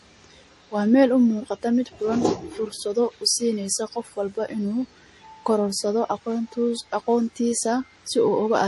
Waa meel u muuqata mid furan fursado u siineysa qof walbo inuu kororsado aqoontiisa si uu uga